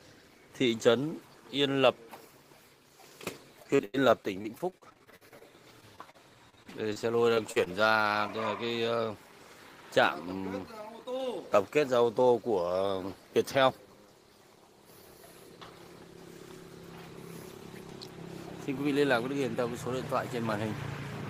thị trấn Yên Lập huyện Yên Lập tỉnh Vĩnh Phúc đây, xe lôi đang chuyển ra cái ờ, trạm tập kết ra ô tô của Viettel xin quý vị liên lạc với Đức Hiền theo cái số điện thoại trên màn hình